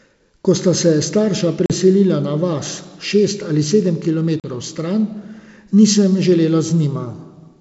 Ko sta se starša preselila na vas šest ali sedem kilometrov stran, nisem želela z njima.